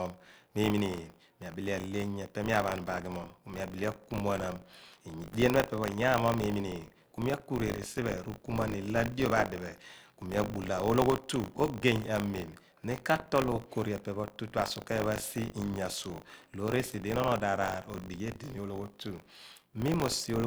ojo pho re minean mia bele aheh yeh pe pho mia phan bo aghi mum ku mi abile akumuan mum edean pho epe pho inyam o me munen ku mi akurere siphe rukumuan ilo adio pho adiphe kumi abula ologhotu ogey amem meka tool okori epe pho tutu asokeeny pho asi inya asugh loor esidi innon odo araar odighi edimi oloogh otu me mosi olo